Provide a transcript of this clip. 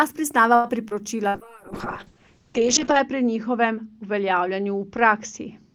priznava priporočila varuha, težje pa je pri njihovem uveljavljanju v praksi.